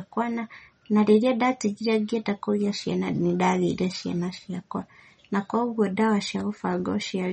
na rĩrĩa ndatigire ngĩenda kũgĩa ciana, nĩndagĩire ciana ciakwa, na kuoguo ndawa cia gũbanga ũciari